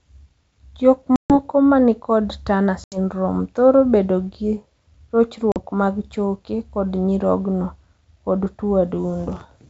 Jokmoko manikod Turner syndrome thoro bedogi rochruok mag choke kod nyirogno, kod tuo adundo.